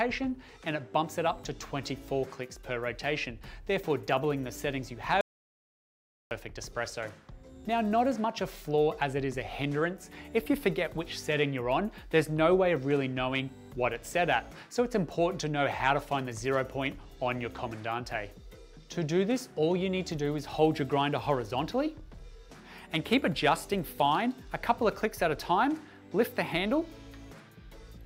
rotation and it bumps it up to 24 clicks per rotation, therefore doubling the settings you have perfect espresso. Now, not as much a flaw as it is a hindrance. If you forget which setting you're on, there's no way of really knowing what it's set at. So it's important to know how to find the zero point on your Comandante. To do this, all you need to do is hold your grinder horizontally and keep adjusting fine a couple of clicks at a time, lift the handle,